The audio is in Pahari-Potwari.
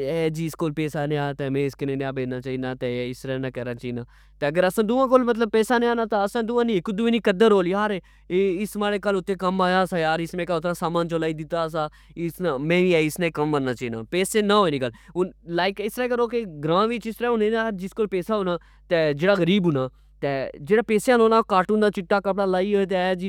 ،میں اس کول پیسا نے آیا تہ میں اس کہ نا بینا چائی نا تہ اسرہ نی کرنا چائی نا اساں دوا کول مطلب پیسا نئی آنا تہ اسا دؤا کول اک دؤئے نی قدر ہولی یار اس ماڑے کل اتھے کم آیا سی یار، اس مکی اتنا سامان لائی دتا سا اسنا میں وی اسنے کم آنا چائی نا۔ پیسے نا ہونے آلی گل، ہن لائک اسرہ کرہ کہ گراں وچ اسرہ ہونے نا جس کول پیسا ہونا جیڑا غریب ہونا تہ جیڑا پیسے آلہ ہونا او کاٹن نا چٹا کپڑا لائی او تہ اہہ جی